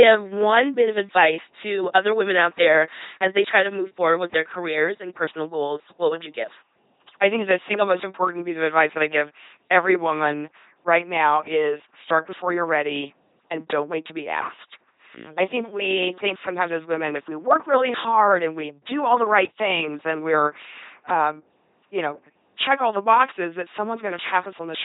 give one bit of advice to other women out there as they try to move forward with their careers and personal goals, what would you give? I think the single most important piece of advice that I give every woman right now is start before you're ready and don't wait to be asked. Mm-hmm. I think we think sometimes as women, if we work really hard and we do all the right things and we're, uh, you know, check all the boxes that someone's going to tap us on the